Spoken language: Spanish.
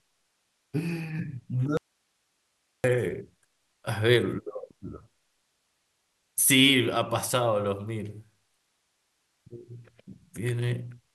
no eh, a ver, lo- lo- sí, ha pasado los mil. Tiene